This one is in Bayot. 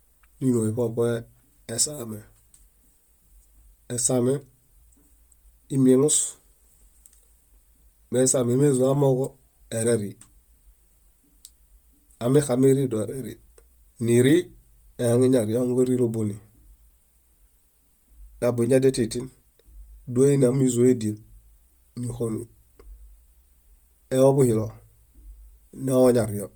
nínoheṗohe ṗohe: esaame. Esaame imieŋus meesame meezo amooġo, eereri. Amixamiri, eereri. Niri, ehaŋu karilo buni abuñadial titin. Dóene amizoediel níxom. Ewobuhilo newoñaɽio